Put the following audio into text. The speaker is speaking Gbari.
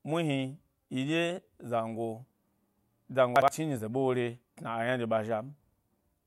muhnu yi dye zango, zango a chni nyize ɓe woi re tna aynan dye ɓa zhan,